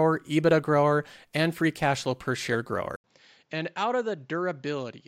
grower, EBITDA grower, and free cash flow per share grower. And out of the durability